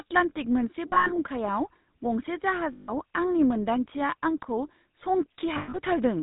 Atlantic मोनसे बारहुंखायाव गंसे जाहाजाव आंनि मोन्दांथिआआंखौ संखिहाबहोथारदों।